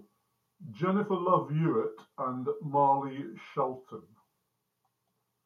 Jennifer Love Hewitt, and Marley Shelton.